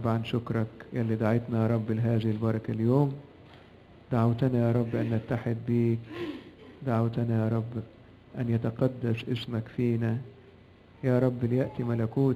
عن شكرك يلي دعيتنا يا رب لهذه البركه اليوم دعوتنا يا رب ان نتحد بيك دعوتنا يا رب ان يتقدس اسمك فينا يا رب ليأتي ملكوتك